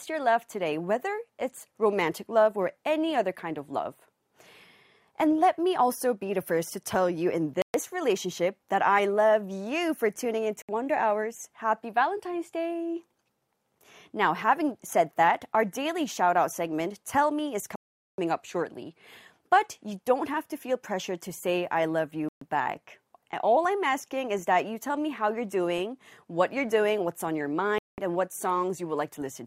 your love today, whether it's romantic love or any other kind of love. And let me also be the first to tell you in this relationship that I love you for tuning into Wonder Hours. Happy Valentine's Day! Now, having said that, our daily shout out segment, Tell Me, is coming up shortly. But you don't have to feel pressured to say I love you back. All I'm asking is that you tell me how you're doing, what you're doing, what's on your mind, and what songs you would like to listen